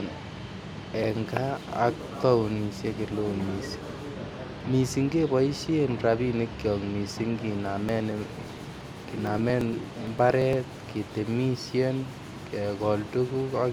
en gaa ak taoishek cheloen mising, mising keboisheen rabinik kyook mising kenameen imbareet ketemishen kegool tuguuk ak